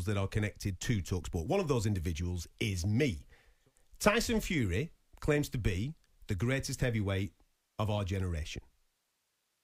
that are connected to Talksport. One of those individuals is me. Tyson Fury claims to be the greatest heavyweight of our generation.